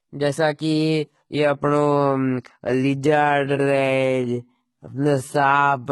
जैसा की ये अपनो लिजार्ड रहेज, अपने साप